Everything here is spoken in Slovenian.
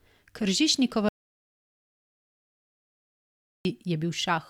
Kržišnikova je bil šah.